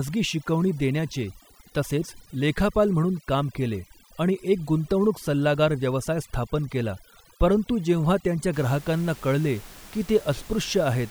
खासगी शिकवणी देण्याचे, तसेच लेखापाल म्हणून काम केले आणि एक गुंतवणूक सल्लागार व्यवसाय स्थापन केला, परंतु जेव्हा त्यांच्या ग्राहकांना कळले की ते अस्पृश्य आहेत,